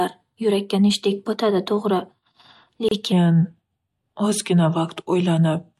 yurakka nishdek botadi to'g'ri, lekin ozgina vaqt o'ylanib,